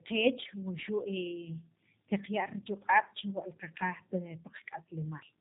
qas qeech wuxu' qaya' richoq'ab' chewa' li qaqaj pi qak'aslemaal,